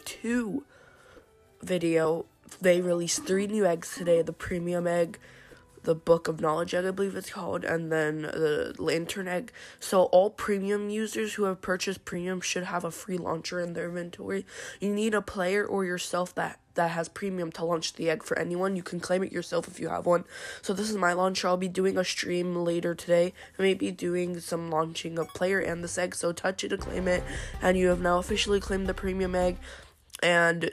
video. They released three new eggs today, the premium egg, the Book of Knowledge Egg, I believe it's called, and then the Lantern Egg. So all premium users who have purchased premium should have a free launcher in their inventory. You need a player or yourself that that has premium to launch the egg for anyone. You can claim it yourself if you have one. So this is my launcher. I'll be doing a stream later today. I may be doing some launching of player and this egg. So touch it to claim it. And you have now officially claimed the premium egg. And